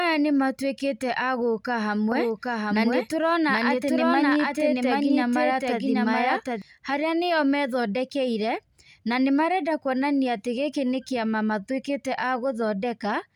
aya nĩ matuĩkĩte agũka hamwe na nĩ tũrona ati nĩ manyitĩte nginya maratathi maya harĩa nĩo methondekeire. Na nĩ marenda kuonania atĩ gĩkĩ nĩ kĩama matuĩkĩte agũthondeka